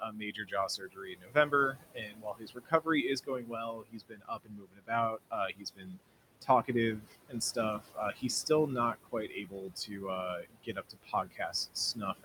a major jaw surgery in November, and while his recovery is going well, he's been up and moving about. Uh, he's been talkative and stuff. Uh, he's still not quite able to uh, get up to podcast snuff at this